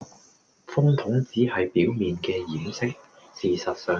風筒只係表面嘅掩飾，事實上